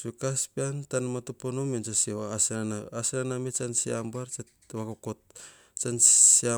nana me tsan se abuar